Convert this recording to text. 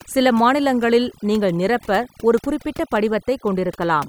சில மாநிலங்களில் நீங்கள் நிரப்ப ஒரு குறிப்பிட்ட படிவத்தைக் கொண்டிருக்கலாம்.